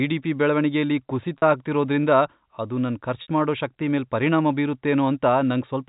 GDP. ಬೆಳವಣಿಗೆಲಿ ಕುಸಿತ ಆಗ್ತಿರೋದ್ರಿಂದ ಅದು ನನ್ ಖರ್ಚ್ ಮಾಡೋ ಶಕ್ತಿ ಮೇಲ್ ಪರಿಣಾಮ ಬೀರತ್ತೇನೋ ಅಂತ ನಂಗ್ ಸ್ವಲ್ಪ